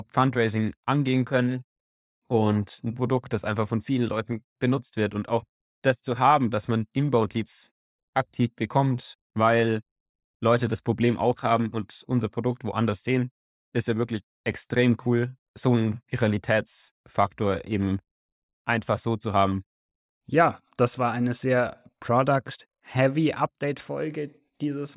Fundraising angehen können, und ein Produkt, das einfach von vielen Leuten benutzt wird und auch das zu haben, dass man Inbound Leads aktiv bekommt, weil Leute das Problem auch haben und unser Produkt woanders sehen, ist ja wirklich extrem cool, so einen Viralitätsfaktor eben einfach so zu haben. Ja, das war eine sehr Product-Heavy Update-Folge dieses